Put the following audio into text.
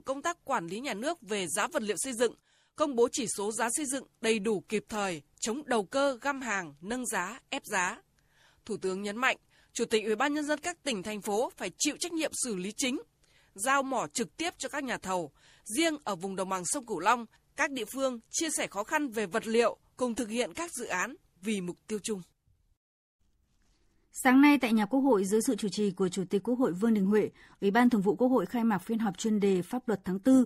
công tác quản lý nhà nước về giá vật liệu xây dựng – công bố chỉ số giá xây dựng đầy đủ kịp thời, chống đầu cơ găm hàng, nâng giá, ép giá. Thủ tướng nhấn mạnh, Chủ tịch Ủy ban nhân dân các tỉnh thành phố phải chịu trách nhiệm xử lý chính, giao mỏ trực tiếp cho các nhà thầu. Riêng ở vùng đồng bằng sông Cửu Long, các địa phương chia sẻ khó khăn về vật liệu cùng thực hiện các dự án vì mục tiêu chung. Sáng nay tại nhà Quốc hội dưới sự chủ trì của Chủ tịch Quốc hội Vương Đình Huệ, Ủy ban Thường vụ Quốc hội khai mạc phiên họp chuyên đề pháp luật tháng 4.